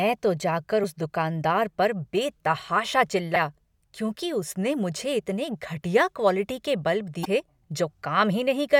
तो जाकर उस दुकानदार पर बेतहाशा चिल्लाया, क्योंकि उसने मुझे इतने घटिया क्वालिटी के बल्ब दिए थे जो काम ही नहीं कर